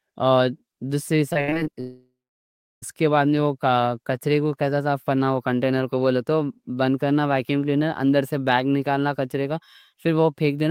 دوسری سائیڈ میں اس کے بعد میں وہ کچرے کو کیسا صاف کرنا وہ کنٹینر کو بولے تو بند کرنا ویکیوم کلینر اندر سے بیگ نکالنا کچرے کا پھر وہ پھینک دینا